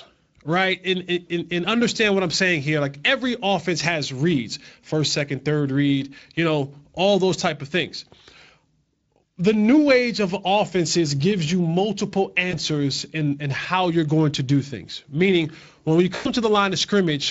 right? And, and, and understand what I'm saying here. Like every offense has reads, first, second, third read, you know, all those type of things the new age of offenses gives you multiple answers in, in how you're going to do things. Meaning, when we come to the line of scrimmage,